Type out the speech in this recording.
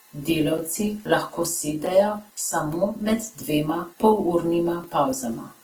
Delavci lahko sedejo samo med dvema polurnima pavzama.